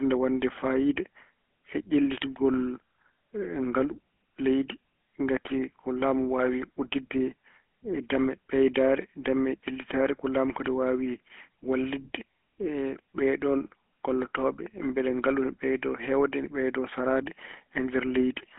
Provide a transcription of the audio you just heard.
darnde waɗde faayiida e ƴellitgol ngalu leydi ngati ko laamu waawi udditde dame ɓeydaare, dame ƴellitaare. Ko laamu kadi waawi wallitde ɓeeɗoon gollotooɓe mbele ngalu ene ɓeydo heewde, ɓeydo saraade e nder leydi.